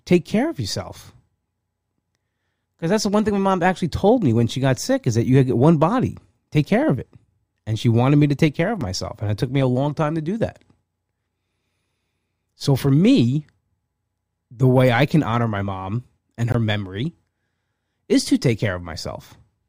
take care of yourself. Because that's the one thing my mom actually told me when she got sick is that you had one body, take care of it. And she wanted me to take care of myself. And it took me a long time to do that. So for me, the way I can honor my mom and her memory is to take care of myself.